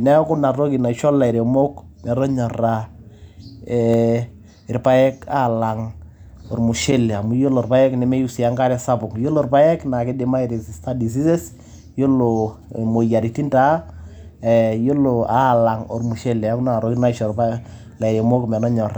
Niaku ina toki naisho ilaremok metonyaraa eeh ilpaek aalang olmushele. Amu yiolo ilpaek nemeyieu sii enkare sapuk, yiolo ilpaek naa keidim ai resist aa diseases. Yiolo moyiaritin taa eeh yiolo aalang olmushele amu nena tokitin naisho ilpaek lairemok metonyoraa